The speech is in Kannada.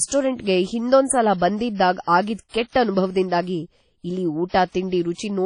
ರೆಸ್ಟೋರಂಟ್‌ಗೆ ಹಿಂದೊಂದ್ಸಲ ಬಂ‌ದಿದ್ದಾಗ್‌ ಆಗಿದ್ ಕೆಟ್ಟ್ ಅನುಭವದಿಂದಾಗಿ ಇಲ್ಲಿ‌ ಊಟತಿಂಡಿ ರುಚಿ